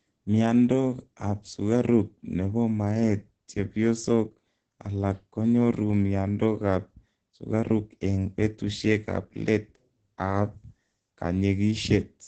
miando ap sugaruk nebo maet chepyosok alak konyoru miando ap sugaruk eng petushek ap let ap kanyigishet